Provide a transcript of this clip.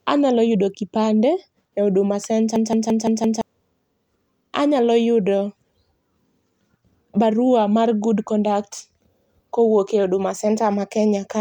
anyalo yudo kipande e Huduma Centre, anyalo yudo barua mar good conduct kowuok e Huduma Centre ma Kenya